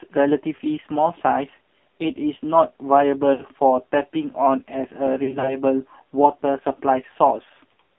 relatively small size it is not viable for tapping on as a reliable water supply source